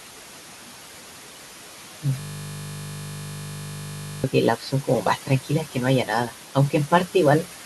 ujú, creo que la opción como más tranquila es que no haya nada. Aunque en parte igual,